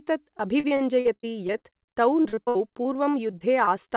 एतत् अभिव्यञ्जयति यत् तौ नृपौ पूर्वं युद्धे आस्ताम्